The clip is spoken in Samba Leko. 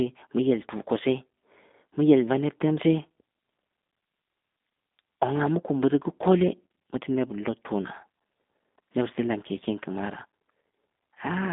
seh, mu yel tuuh ko seh, mu yel vaneb tem seh, zong ah mu kum buri geu koole, mu teu nebbud lod toonaa, nebbud ii teu lamke kin keu maraa, aah,